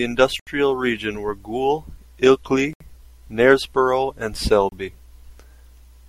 industrial region were Goole, Ilkley, Knaresborough and Selby.